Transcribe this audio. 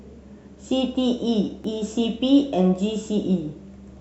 C T E E C P and G C E